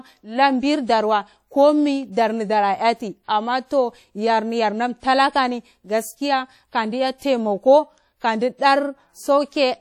lampirtarwa kowi darni dara ayati amma toh yarni yarnam talakani gaskiya kawi aya temoko kawo tar sauke